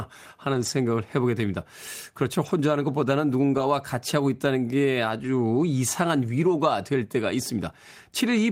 하는 생각을 해보게 됩니다. 그렇죠. 혼자 하는 것보다는 누군가와 같이 하고 있다는 게 아주 이상한 위로가 될 때가 있습니다. 7128님